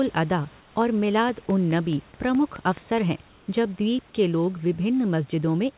उल अदा और मिलाद उन नबी प्रमुख अवसर हैं जब द्वीप के लोग विभिन्न मस्जिदों में